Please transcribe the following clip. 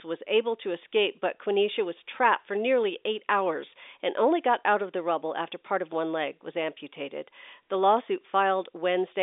was able to escape, but Quanishia was trapped for nearly eight hours and only got out of the rubble after part of one leg was amputated. The lawsuit filed Wednesday